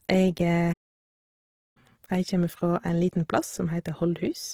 Jeg Jeg kjeme fra en liten plass som heter Holdhus